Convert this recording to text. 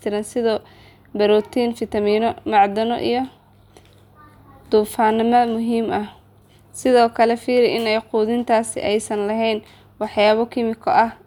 sida borotiin, fiitamiinno, macdano iyo dufanada muhiimka ah. Sidoo kale fiiri in quudintaasi aysan lahayn waxyaabo kiimiko ah